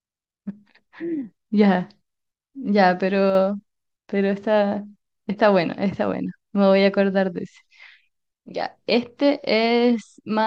Ya, ya, pero, pero está, está bueno, está bueno. Me voy a acordar de ese. Ya, este es